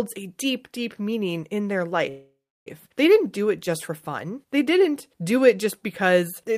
a deep, deep meaning in their life. They didn't do it just for fun, they didn't do it just because